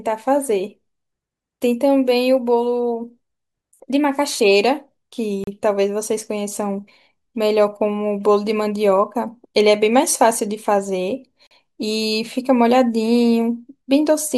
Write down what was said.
tentar fazer. Tem também o bolo de macaxeira, que talvez vocês conheçam melhor como bolo de mandioca. Ele é bem mais fácil de fazer e fica molhadinho, bem docinho,